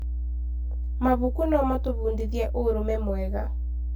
Mabuku no matũbundithie ũrũme mwega.